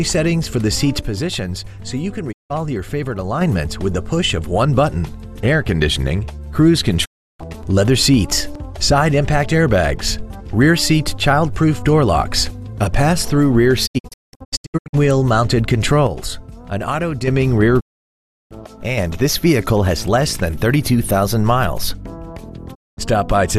settings for the seat's positions so you can recall your favorite alignments with the push of one button, air conditioning, cruise control, leather seats, side impact airbags, rear seat child-proof door locks, a pass-through rear seat, steering wheel mounted controls, an auto-dimming rear and this vehicle has less than 32,000 miles. Stop by